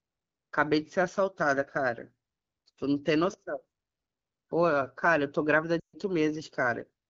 Acabei de ser assaltada, cara. Tu não tem noção. Pô, cara, eu tô grávida oito meses, cara.